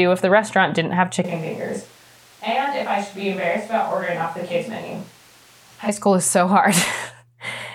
do if the restaurant didn't have chicken fingers, and if I should be embarrassed about ordering off the kids' menu. High school is so hard.